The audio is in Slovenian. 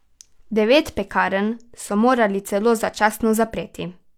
Devet pekarn so morali celo začasno zapreti.